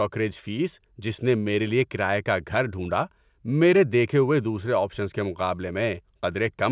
brokerage fee جس نے میرے لیے کرایے کا گھر ڈھونڈا، میرے دیکھے ہوئے دوسرے آپشنز کے مقابلے میں قدرے کم